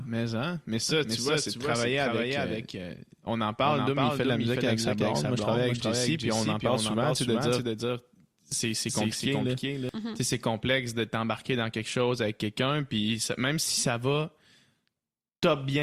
Mais, hein, mais ça, tu vois, c'est de travailler avec. Euh, on en parle, d'homme il fait de la musique avec sa blonde. Moi, je travaille avec Jessie, puis on en parle souvent, tu sais, de dire c'est compliqué, là. Mhm. c'est complexe de t'embarquer dans quelque chose avec quelqu'un, puis même si ça va top bien